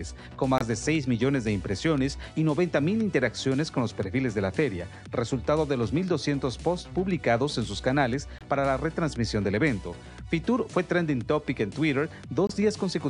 con más de 6 millones de impresiones y 90.000 interacciones con los perfiles de la feria, resultado de los 1.200 posts publicados en sus canales para la retransmisión del evento. Fitur fue trending topic en Twitter dos días consecutivos